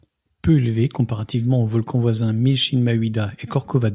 Peu élevé comparativement aux volcans voisins Michinmahuida et Corcovado,